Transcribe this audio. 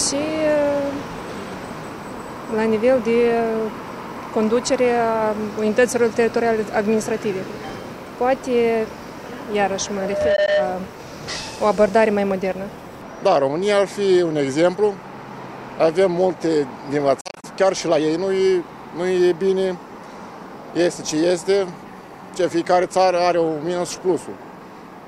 uh, la nivel de conducere a unităților teritoriale administrative. Poate, iarăși mă refer la o abordare mai modernă. Da, România ar fi un exemplu. Avem multe de învățat, chiar și la ei nu e, nu e bine este ce este, ce fiecare țară are un minus și plusul.